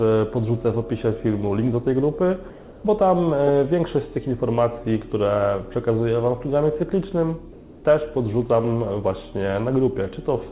podrzucę w opisie filmu link do tej grupy, bo tam e, większość z tych informacji, które przekazuję Wam w programie cyklicznym, też podrzucam właśnie na grupie, czy to w